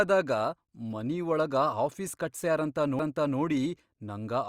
ಜಾಗಾದಾಗ ಮನಿ ಒಳಗಾ ಆಫೀಸ್ ಕಟ್ಸ್ಯಾರಂತ ನೋಡಿ ನಂಗ